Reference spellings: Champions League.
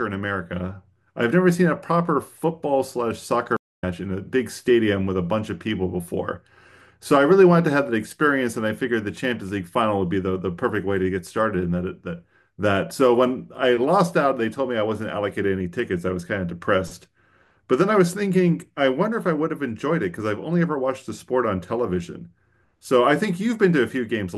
in America. I've never seen a proper football slash soccer match in a big stadium with a bunch of people before. So I really wanted to have that experience, and I figured the Champions League final would be the, the perfect way to get started in that it, that that. So when I lost out, they told me I wasn't allocated any tickets. I was kind of depressed. But then I was thinking, I wonder if I would have enjoyed it because I've only ever watched the sport on television. So I think you've been to a few games